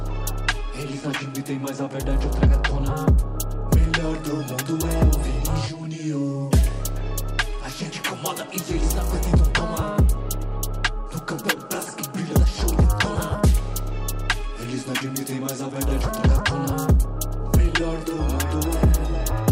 Eles não admitem, mas a verdade eu é trago à tona. Melhor do mundo é o Vini Junior. Moda e eles na frente não toma. No campo braço que brilha da show de tona Eles não admitem mais a verdade toda tá tona Melhor do mundo